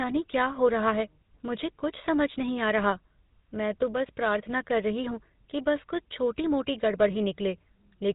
जाने क्या हो रहा है, मुझे कुछ समझ नहीं आ रहा! मैं तो बस प्रार्थना कर रही हूँ कि बस कुछ छोटी मोटी गड़बड़ ही निकले